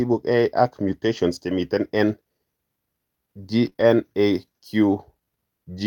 koipuge ak mutations chemiten en e GNAQ